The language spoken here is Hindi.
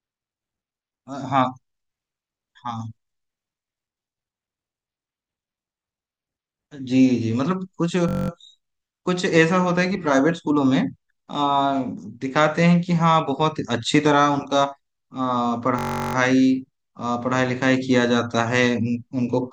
हाँ हाँ जी जी मतलब कुछ कुछ ऐसा होता है कि प्राइवेट स्कूलों में आ, दिखाते हैं कि हाँ बहुत अच्छी तरह उनका आ, पढ़ाई आ, पढ़ाई लिखाई किया जाता है उन, उनको